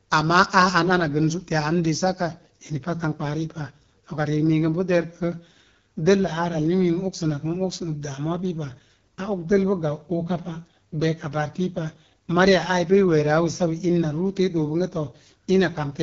amma aa a'n ana gən zu'teya andəi sa'ka eni pat kamkpaa rii pa, noka riik miigə npu de̱rkrə, dəlla aarə al ni mii n oksənak n oks daamuwa pii pa. A oks dəl boogau ookapa gbəəka baar pii pa, mariya aai boo i we̱e̱raa wessawe! In na ruutə i doo bonge to, ina kamtə